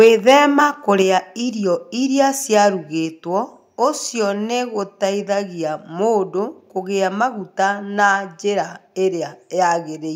Gwĩthema kũrĩa irio iria ciarugĩtwo ũcio nĩ gũteithagia mũndũ kũiga maguta na njĩra ĩrĩa yagĩrĩire.